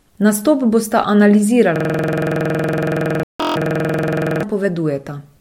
Nastop bosta analizirala, napovedujeta.